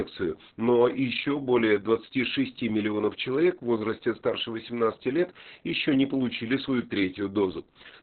инъекцию, но еще более 26 миллионов человек в возрасте старше 18 лет еще не получили свою третью дозу.